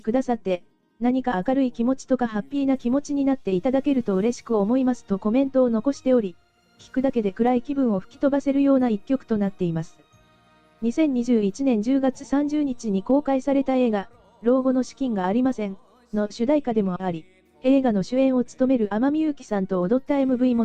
くださって、何か明るい気持ちとかハッピーな気持ちになっていただけると嬉しく思いますとコメントを残しており、聞くだけで暗い気分を吹き飛ばせるような一曲となっています。2021年10月30日に公開された映画、老後の資金がありません、の主題歌でもあり、映画の主演を務める天海祐希さんと踊った MV も